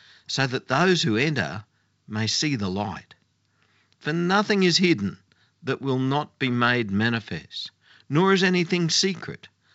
so that those who enter may see the light. For nothing is hidden that will not be made manifest, nor is anything secret